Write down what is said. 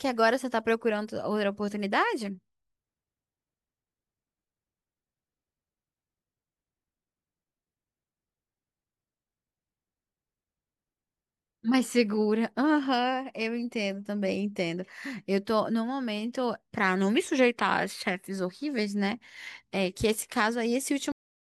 que agora você está procurando outra oportunidade? Mais segura. Aham, eu entendo também, entendo. Eu tô, no momento, pra não me sujeitar a chefes horríveis, né? É que esse caso aí, esse último